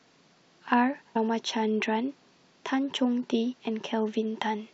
R Ramachandran Tan Chong Tee and Kelvin Tan